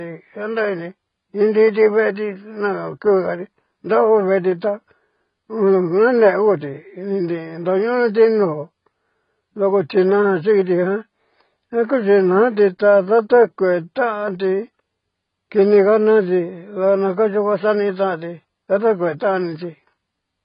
chinravi ni nriti veeti na okuga nra ho veti ta ho nanegoti ni nroñoniti noó doko tinajan xhi kitijan na kuchi nati ta datakue tanti kini ga nati ta nakachio va xanitanti datakue taniti.